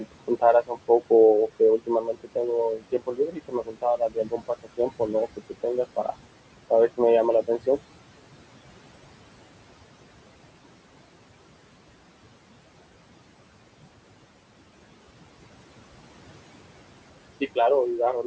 contaras un poco que últimamente tengo tiempo libre y que me contaras de algún pasatiempo, ¿no? Que tú tengas para, para ver si me llama la atención. Sí, claro, y a